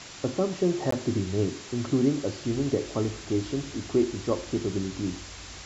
assumptions have to be made including assuming that qualifications equate to job capabilities